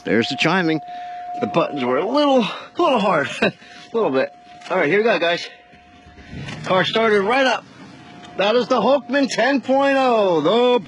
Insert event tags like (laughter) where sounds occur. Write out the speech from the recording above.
there's the chiming. The buttons were a little, a little hard, (laughs) a little bit. All right, here we go, guys. Car started right up. That is the Hulkman 10.0, the